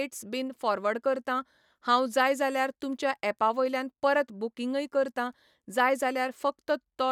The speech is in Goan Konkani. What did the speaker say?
डेट्स बिन फॉरवर्ड करतां हांव जाय जाल्यार तुमच्या एपा वयल्यान परत बुकिंगय करतां जाय जाल्यार फक्त तो